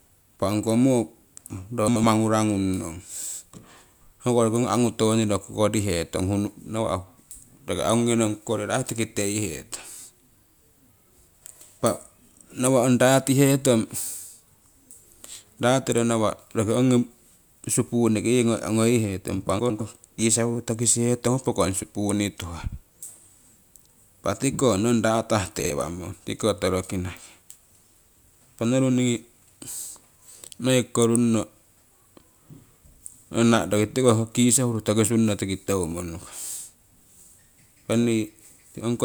Impah ongko moo ho mangu ra'ngung nong hoko roki angu tooniro kokori hetong, nawah roki angu ngi nong kokoriro tiki teihetong. Impah nawa' ong raa' tihetong, raa' tiro nawa' roki ongi suu'puunikii yii ngoi hetong. Impa ong koh kiiso huru toki sihetong ai pookong sipuuni tuhah. Impa tikiko ho nong raa'taah tee wamong tikiko torokinaki, impa noru ningii noi kokorunno roki kiiso huru tokisunno tiki teumo nukong. Impa nii ongko